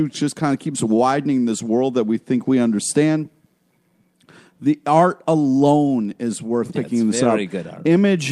just kind of keeps widening this world that we think we understand the art alone is worth yeah, picking this up. Image